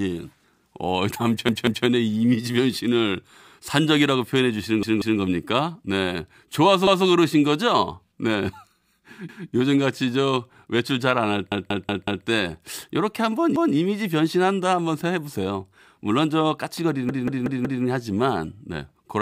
어, 남편의 이미지 변신을 산적이라고 표현해 주시는 겁니까? 네. 좋아서 그러신 거죠? 네. 요즘 같이 저 외출 잘 안 할 때, 요렇게 한번 이미지 변신한다 한번 해보세요. 물론 저 까치거리는 하지만, 네.